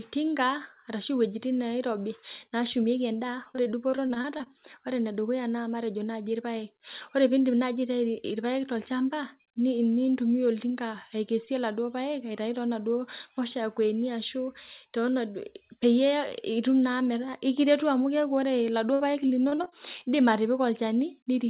oltinka, arashu wuejitin nairobi neeshumieki edaa. ore dupoto naata, ore ene dukuya naa matejo naaji ilapaek. ore pee iidim naaji aitayu ilpaek toltinka, nintumia oltinka aikesie iladuok paek, aitayu too naduoo mushakueni, ashu too naduoo. peyie itum naa metaa ekiretu amu ore iladuoo paek linonok. idim atipika olchani.